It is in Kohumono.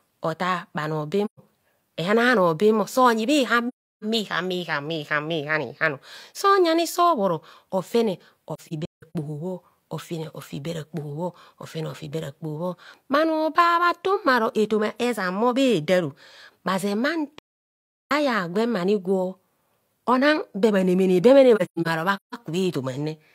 otar bhano bemo eghan anor bemo sonyi bhiham bhighan bhihang bhighanighan sonyi ani sobhoro ofene ofi be rakpo bho bhano bahhatun bharo etoma ezan mo bhedaru bhazen bhanta aya gwen ami gwona be bhanemene bemene bharo bhakaku bhetomane